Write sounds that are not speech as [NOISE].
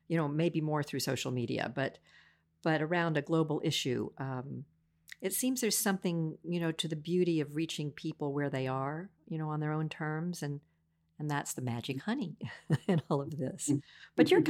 you know, maybe more through social media, but but around a global issue, um, it seems there's something you know to the beauty of reaching people where they are, you know, on their own terms, and and that's the magic mm-hmm. honey [LAUGHS] in all of this. Mm-hmm. But you're